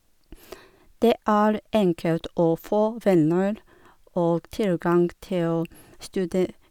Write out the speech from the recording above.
Det er enkelt å få venner og tilgang til stude